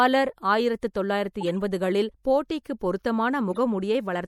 பலர் ஆயிரத்து தொள்ளாயிரத்து எண்பதுகளில் போட்டிக்கு பொருத்தமான முக மூடியை